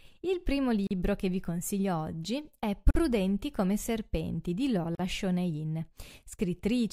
Il primo libro che vi consiglio oggi è Prudenti come serpenti di Lola Shoneyin, scrittrice